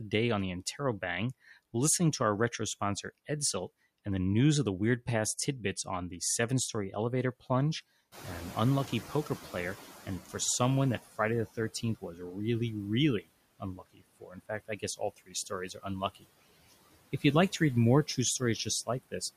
day on the Interrobang. listening to our retro sponsor Edsel, and the news of the weird past tidbits on the seven story elevator plunge an unlucky poker player, and for someone that Friday the 13th was really, really unlucky for. In fact, I guess all three stories are unlucky. If you'd like to read more true stories just like this,